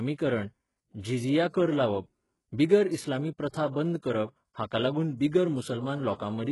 इस्लामीकरण, जिझिया कर लावप, बिगर इस्लामी प्रथा बंद करप हांकां लागून बिगर मुसलमान लोकांमदीं